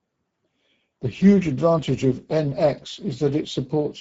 The huge advantage of NX is that it supports